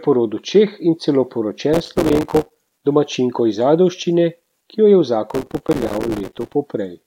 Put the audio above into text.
po rodu Čeh in celo poročen s Slovenko, domačinko iz Ajdovščine, ki jo je v zakon popeljal leto poprej.